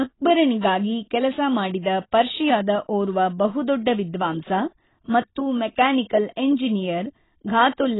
ಅಕ್ಬರನಿಗಾಗಿ ಕೆಲಸ ಮಾಡಿದ ಪರ್ಷಿಯಾದ ಒರ್ವ ಬಹುದೊಡ್ಡ ವಿದ್ವಾಂಸ ಮತ್ತು ಮೆಕ್ಯಾನಿಕಲ್ ಎಂಜಿನಿಯರ್ ಫಾತುಲ್ಲಾಹ್